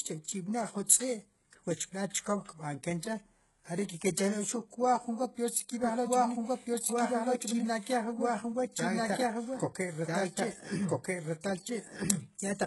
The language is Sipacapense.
chib'na'jun tz'i' che recb'laal chkop kb'anken, che' arek' keech ajk'lob'xuq kwaajk jun wa' peorsi ki'b'anok ajk'lob' chu rb'anik, kqaaj chi b'naken jun wa' kraaj ataq koken retaak k'chi' ya taq